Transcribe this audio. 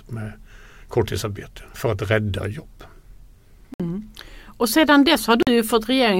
med korttidsarbete för att rädda jobb. Mm. Och sedan dess har du ju fått regeringens